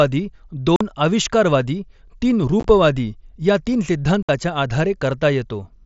दोन आविष्कारवादी तीन रूपवादी ह्या तीन सिद्धांताच्या आधारे करता येतो.